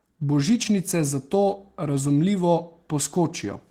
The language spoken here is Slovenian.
Božičnice zato, razumljivo, poskočijo.